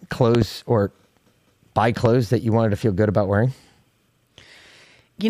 clothes or buy clothes that you wanted to feel good about wearing? You